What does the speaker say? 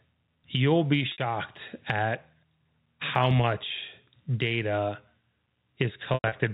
you'll be shocked at how much data is collected